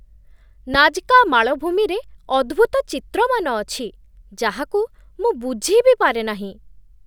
Nazca ମାଳଭୂମିରେ ଅଦ୍ଭୁତ ଚିତ୍ରମାନ ଅଛି, ଯାହାକୁ ମୁଁ ବୁଝି ବି ପାରେ ନାହିଁ!